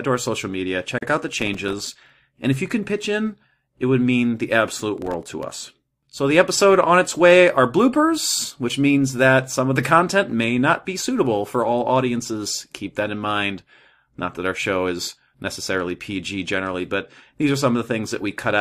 to our social media, check out the changes, and if you can pitch in, it would mean the absolute world to us. So the episode on its way are bloopers, which means that some of the content may not be suitable for all audiences. Keep that in mind. Not that our show is necessarily PG generally, but these are some of the things that we cut